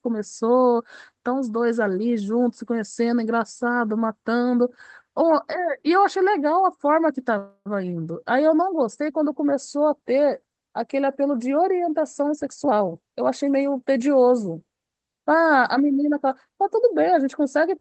começou? Estão os dois ali juntos, se conhecendo, engraçado, matando. Oh, é, e eu achei legal a forma que estava indo. Aí eu não gostei quando começou a ter aquele apelo de orientação sexual. Eu achei meio tedioso. Ah, a menina tá. Tá tudo bem, a gente consegue